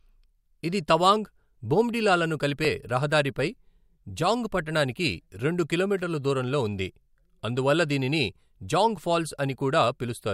ఇది తవాంగ్, బోమ్డిలాలను కలిపే రహదారిపై జాంగ్ పట్టణానికి రెండు కిలోమీటర్ల దూరంలో ఉంది, అందువల్ల దీనిని జాంగ్ ఫాల్స్ అని కూడా పిలుస్తారు.